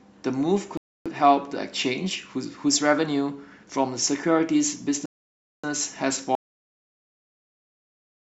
the move could help the exchange whose whose revenue from the securities business has fallen